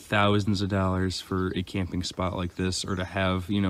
thousands of dollars for a camping spot like this or to have, you know,